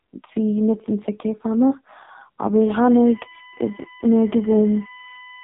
צו נוצן צוקער פאר מיך, אבער האניג איז מער געזונט